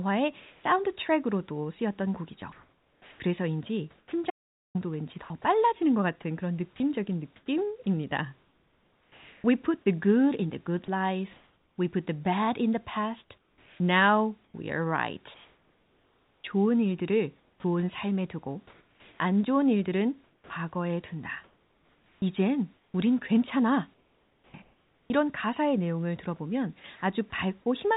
영화의 사운드 트랙으로도 쓰였던 곡이죠. 그래서인지 심장 박동도 왠지 더 빨라지는 것 같은 그런 느낌적인 느낌입니다. We put the good in the good life. We put the bad in the past. Now we are right. 좋은 일들을 좋은 삶에 두고 안 좋은 일들은 과거에 둔다. 이젠 우린 괜찮아. 네. 이런 가사의 내용을 들어보면 아주 밝고